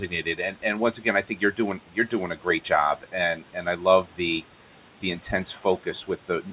resonated. And and once again, I think you're doing you're doing a great job, and and I love the the intense focus with the.